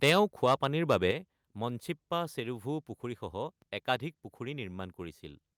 তেওঁ খোৱা পানীৰ বাবে মঞ্চিপ্পা চেৰুভু পুখুৰীসহ একাধিক পুখুৰী নিৰ্মাণ কৰিছিল।